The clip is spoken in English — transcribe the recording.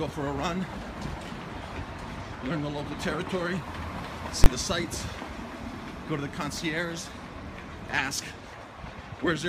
go for a run, learn the local territory, see the sights, go to the concierge, ask, where's there